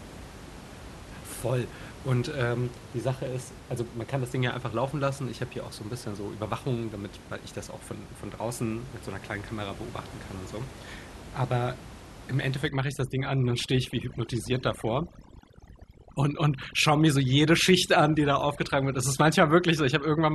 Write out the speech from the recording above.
Voll. Und ähm, die Sache ist, also man kann das Ding ja einfach laufen lassen. Ich habe hier auch so ein bisschen so Überwachung, damit ich das auch von, von draußen mit so einer kleinen Kamera beobachten kann und so. Aber im Endeffekt mache ich das Ding an und dann stehe ich wie hypnotisiert davor und, und schaue mir so jede Schicht an, die da aufgetragen wird. Das ist manchmal wirklich so. Ich habe irgendwann